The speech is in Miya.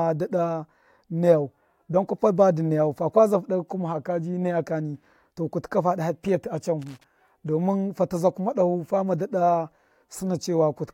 mau dan kwapa badṫ nayau fakwa zufu dahṫ ka kuma fa kaji nayu kani to kutṫl kani to kutṫ ka fad aha pṫyati a chanhu domin fata zakuma dahu fana dada sṫna nu kutu